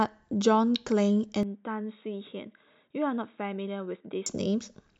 John Clang and Tan Swie Hian YOU Are not familiar with These Names